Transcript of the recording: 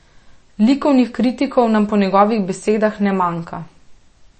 Likovnih kritikov nam po njegovih besedah ne manjka.